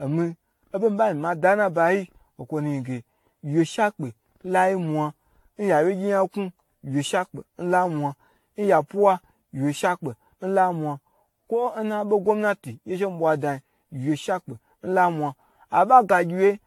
Omi obo nmi ba mi ma da nnabayi kwo nu nyin ge gyi wye shakpe layi mwa, n nawye gyi nyaka gyiwye shakpe la mwa n yafuwa gyiwye shakpe la mwa, kwo nhabe gomnati gye she mi bwa dayin aba ga gyi wyu